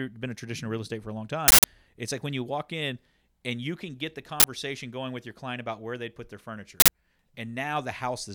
you've been a traditional real estate for a long time it's like when you walk in and you can get the conversation going with your client about where they'd put their furniture and now the house